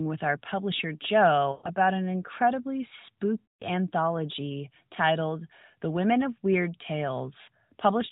with our publisher, Joe, about an incredibly spooky anthology titled The Women of Weird Tales, published